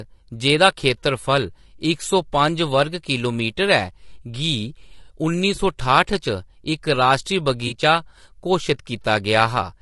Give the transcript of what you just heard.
जेह्‌दा खेतरफल इक सौ पंज वर्ग किल्लोमीटर ऐ, गी उन्नी सौ ठानुएं च इक राश्ट्री बगीचा घोशत कीता गेआ हा